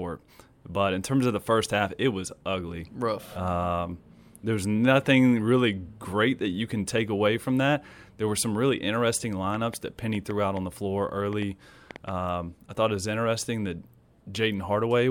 court. But in terms of the first half, it was ugly, rough. Um, there's nothing really great that you can take away from that. There were some really interesting lineups that Penny threw out on the floor early. Um, I thought it was interesting that Jayden Hardaway